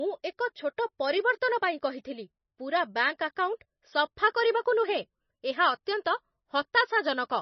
ମୁଁ ଏକ ଛୋଟ ପରିବର୍ତ୍ତନ ପାଇଁ କହିଥିଲି, ପୂରା ବ୍ୟାଙ୍କ ଆକାଉଣ୍ଟ ସଫା କରିବାକୁ ନୁହେଁ! ଏହା ଅତ୍ୟନ୍ତ ହତାଶାଜନକ।